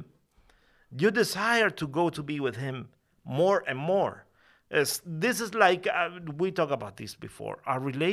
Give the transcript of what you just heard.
you desire to go to be with Him more and more. It's, this is like uh, we talked about this before a